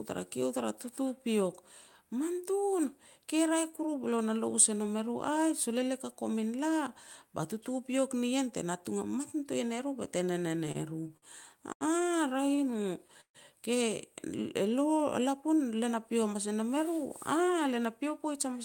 tara kiu turu tutupiok." "Man tun, ke raeh be lo na lous e nom e ru." "Aih, sol elia ka komin la ba tutupiok nien te natung hamat nitoa e ne ru be te nen e ne ru." "Aah raeh i no, ke e lo a lapun le na pio hamas ne nam e ru." "Aah, lia na pio poij hamas